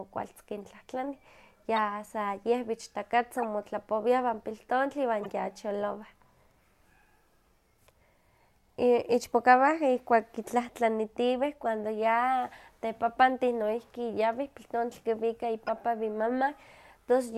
kualtzin kintlahtlanih, ya sa yehwan ichtakatzin motlapowiah iwan piltontli iwan ya cholowah. Ichpokawah ihkuak kitlantlanitiweh cuando ya tepapantih noihki yawih, piltontli kiwika ipapan iwan imaman, tos